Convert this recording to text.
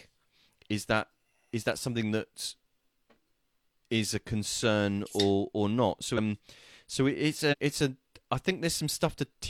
is that is that something that is a concern or or not? So um so it's it's a I think there's some stuff to